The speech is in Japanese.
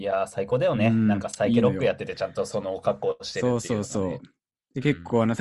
や最高だよね、うん、なんかサイケロックやっててちゃんとその格好してるっていう、ね、そうそうそうで、結構あの、